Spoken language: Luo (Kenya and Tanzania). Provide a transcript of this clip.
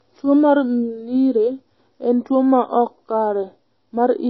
Tuo mar Mnire en tuwo ma ok kare mar